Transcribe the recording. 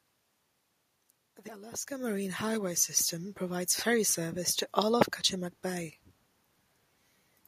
The Alaska Marine Highway System provides ferry service to all of Kachemak Bay.